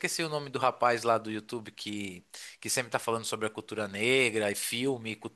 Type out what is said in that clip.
esqueci o nome do rapaz lá do YouTube que, que sempre tá falando sobre a cultura negra e filme, cultura